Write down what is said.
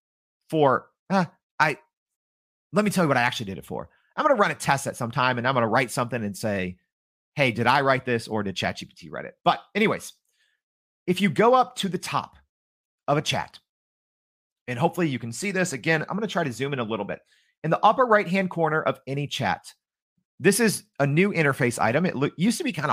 for uh, I. Let me tell you what I actually did it for. I'm going to run a test at some time, and I'm going to write something and say, "Hey, did I write this or did ChatGPT write it?" But anyways, if you go up to the top of a chat, and hopefully you can see this again, I'm going to try to zoom in a little bit. In the upper right hand corner of any chat, this is a new interface item. It lo- used to be kind